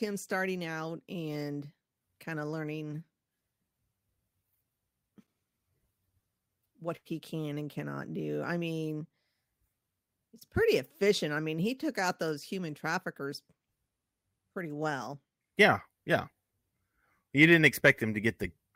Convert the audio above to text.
him starting out and kind of learning what he can and cannot do. I mean, it's pretty efficient. I mean, he took out those human traffickers pretty well. Yeah, yeah. You didn't expect him to get the